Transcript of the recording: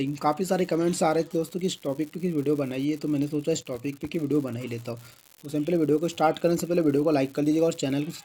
काफ़ी सारे कमेंट्स आ रहे थे दोस्तों कि इस टॉपिक पे की वीडियो बनाइए तो मैंने सोचा इस टॉपिक पे की वीडियो बना ही लेता हूँ तो सिंपली वीडियो को स्टार्ट करने से पहले वीडियो को लाइक कर लीजिएगा और चैनल को